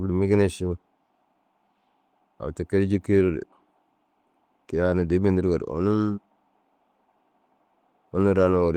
buru migina ši. Agu tike ru jikii ru kôi ai unnu « dêebe » indiriga ru ônum unnu raniŋoore